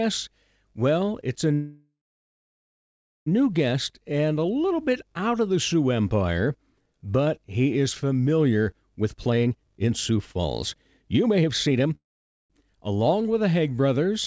guests. Well, it's a new guest and a little bit out of the Sioux Empire, but he is familiar with playing in Sioux Falls. You may have seen him along with the Hegg brothers